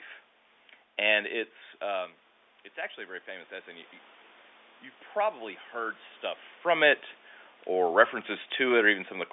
and it's um, it's actually a very famous essay. You, you've probably heard stuff from it, or references to it, or even some of the